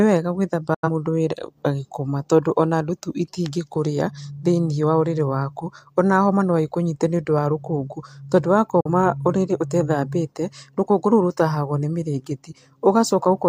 wega gwithambaga mũndũ agĩkoma tondũ ona ndutu itingĩkũria thĩiniĩ wa ũrĩrĩ waku. Ona homa no ĩkũnyite nĩ ũndũ wa rũkũngũ, tondũ wakoma ũrĩrĩ ũtethambĩte, rũkũngũ rũu rũtahagwo nĩ mĩrĩngĩti. Ũgacoka